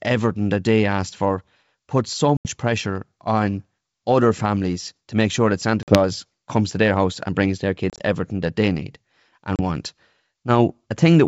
everything that they asked for puts so much pressure on other families to make sure that Santa Claus comes to their house and brings their kids everything that they need and want. Now, a thing that